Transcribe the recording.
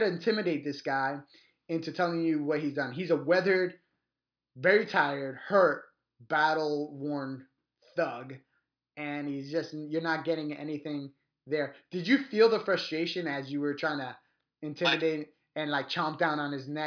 to intimidate this guy into telling you what he's done. He's a weathered, very tired, hurt, battle worn thug. And he's just, you're not getting anything there. Did you feel the frustration as you were trying to intimidate I, and like chomp down on his neck?